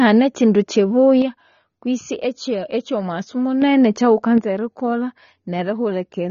hane ekyindu kyibuya kwisi ekyomughasu munene ekyaghukanza erikolha nerihulikirira.